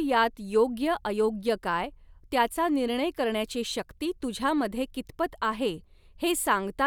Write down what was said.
यात योग्यअयोग्य काय, त्याचा निर्णय करण्याची शक्ती तुझ्यामधे कितपत आहे, ते सांगता